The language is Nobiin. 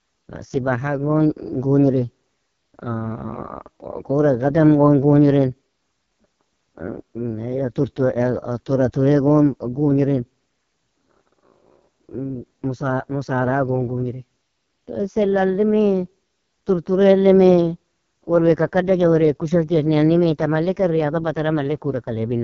sibaha gon gugniri, kura gadamgon gugnirin, minga iya tur_ turature gon gugniri, mua_musaraa gon gugniri, ta sellalimi, turturelimi, werweaka kaddija, werweaka usherjirnainimi, ta mali ken riyada batara, malle kuraka lebinanni.